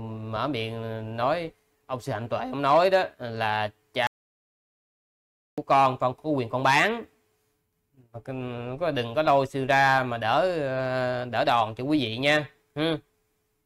mở miệng nói ông sư hạnh tuệ ông nói đó là cha của con con có quyền con bán có đừng có lôi sư ra mà đỡ ờ, đỡ đòn cho quý vị nha ừ.